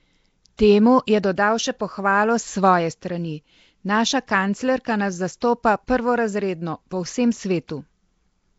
Temu je dodal še pohvalo s svoje strani: "Naša kanclerka nas zastopa prvorazredno po vsem svetu.